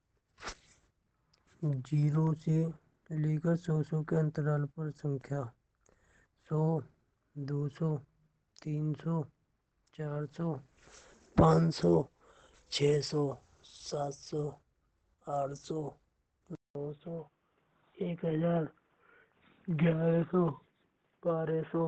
शून्य से ले कर सौ सौ के अंतराल पर संख्या एक सौ, दो सौ, तीन सौ, चार सौ, पाँच सौ, छह सौ, सात सौ, आठ सौ, नौ सौ, एक हज़ार। ग्यारह सौ, बारह सौ,